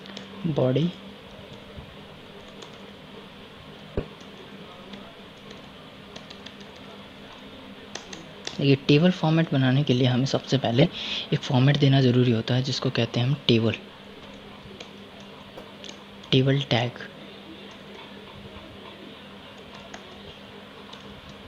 body ये table format बनाने के लिए हमें सबसे पहले एक फॉर्मेट देना ज़रूरी होता है जिसको कहते हैं हम टेबल टेबल टैग